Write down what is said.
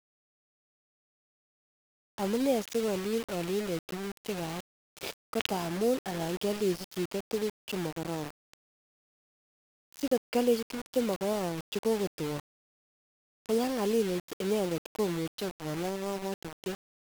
Amune sikolil aalindet tuguk Che kaal ko angamun anan kealdechi chito tuguk Che mokororon Che kokotwo ko yon Kalil inendet komuche konai kabwatutiet